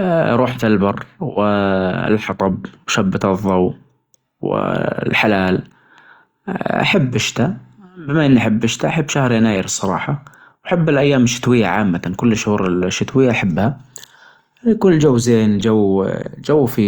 أروح البر الحطب وشبت الظو والحلال احب الشتا بما اني احب الشتا احب شهر يناير الصراحة واحب الايام الشتوية عامة كل الشهور الشتوية احبها كل جو زين جو اه جو في